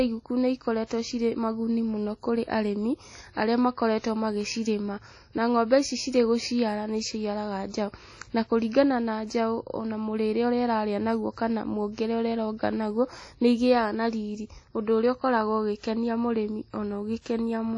iguku nĩikoretwo cirĩ na ũguni mũno kũrĩ arĩmi arĩa makoretwo magĩcirĩma. Na ng'ombe ici cirĩ gũciara nĩiciaraga njaũ, na kũringana na njaũ ona mũrĩre ũrĩa ĩrarĩa naguo, kana mũongere ũrĩ ĩronga naguo, nĩ ĩgĩaga na riri, ũndũ ũrĩa ũkoragwo ũgĩkenia mũrĩmi ona ũgĩkenia